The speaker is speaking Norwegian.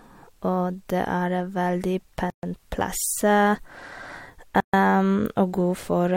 Og det er veldig pen plass, og god for